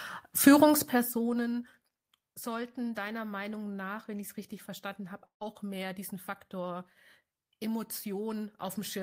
Führungspersonen sollten deiner Meinung nach, wenn ich es richtig verstanden habe, auch mehr diesen Faktor Emotion auf dem